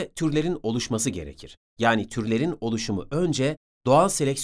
türlerin oluşması gerekir. Yani türlerin oluşumu önce, doğal seleksiyonun